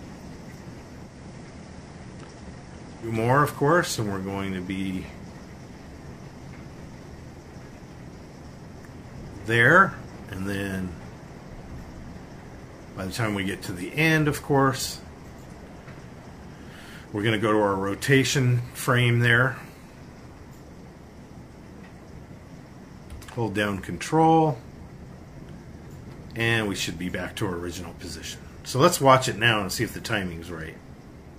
Two more, of course, and we're going to be there. And then by the time we get to the end, of course, we're going to go to our rotation frame there. Hold down control. And we should be back to our original position. So let's watch it now and see if the timing's right.